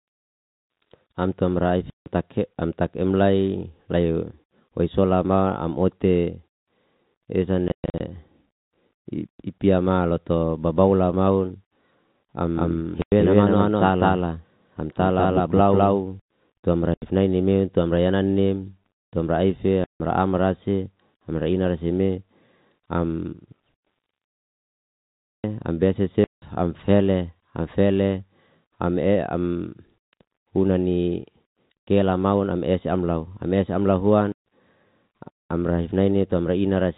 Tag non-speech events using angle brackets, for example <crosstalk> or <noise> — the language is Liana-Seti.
Am tum raife tak he <hesitation> am tak emlai, lai waisola ma am ote esan <hesitation> ipi yama loto babau la maun, am hiwe na ma no am tala <hesitation> buklau tu am raife ni meun tu am ra yana nim, tu am raife ma ama rase, am raina raseme <hesitation> am bese <hesitation> sef am fele <hesitation> am unani kela maun am ese lau. Am es am lau huan, am raif ni tu am raina tu